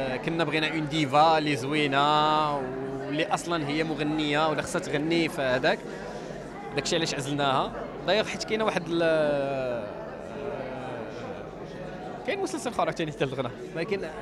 كنا بغينا اون ديفا اللي زوينه و واللي اصلا هي مغنيه ولا خصها تغني في هذاك داكشي علاش عزلناها دايوغ حيت كاينه واحد آه، كاين مسلسل اخر ثاني حتى دغنا ولكن